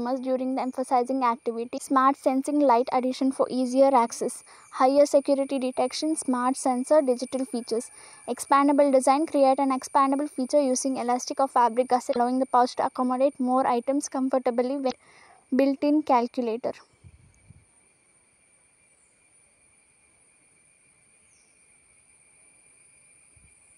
during the empathizing activity smart sensing light addition for easier access, higher security detection, smart sensor, digital features. Expandable design create an expandable feature using elastic or fabric assets allowing the pouch to accommodate more items comfortably when Built-in calculator.